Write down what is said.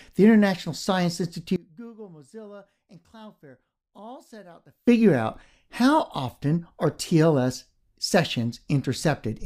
the International Science Institute, Google, Mozilla, and Cloudflare all set out to figure out how often are TLS sessions intercepted